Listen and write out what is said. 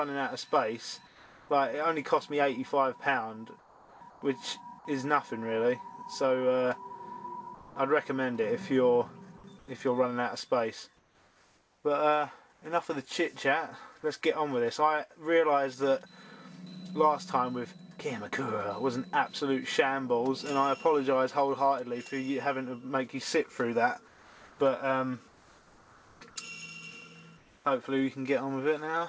running out of space, like it only cost me eighty five pound, which is nothing really. So uh, I'd recommend it if you're if you're running out of space. But uh, enough of the chit chat. Let's get on with this. I realised that last time with Kei Amakura was an absolute shambles, and I apologise wholeheartedly for you having to make you sit through that. But um, hopefully we can get on with it now